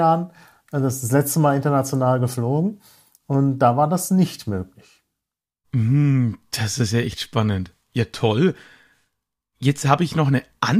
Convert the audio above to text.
Jahren das, äh, das letzte Mal international geflogen und da war das nicht möglich. Mm, das ist ja echt spannend. Ja, toll. Jetzt habe ich noch eine